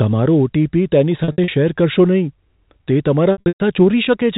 તમારો O. T. P. તેની સાથે શેર કરશો નહીં. તે તમારા પૈસા ચોરી શકે છે.